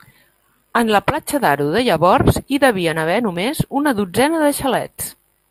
En la Platja d'Aro de llavors hi devien haver només una dotzena de xalets.